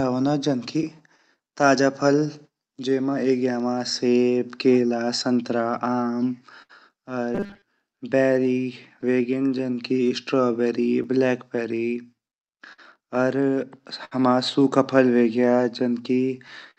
वोन्दा जन की ताज़ा फल जैमा ऐगी हमा सेब केला संतरा आम अर बेर्री वेगिन जन की स्ट्रॉबेरी ब्लैकबेरी अर हमा सूखा फल वेग्या जन की